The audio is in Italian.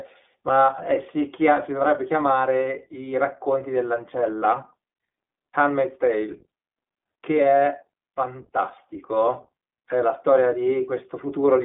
ma eh, si, chia- si dovrebbe chiamare I racconti dell'ancella, Handmaid's Tale che è fantastico. È la storia di questo futuro